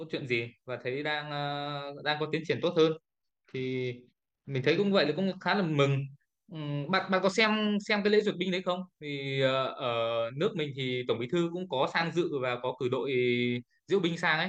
chuyện gì và thấy đang ờ, đang có tiến triển tốt hơn thì mình thấy cũng vậy là cũng khá là mừng Ừm, bạn bạn có xem xem cái lễ duyệt binh đấy không thì ờ, ở nước mình thì tổng bí thư cũng có sang dự và có cử đội diễu binh sang ấy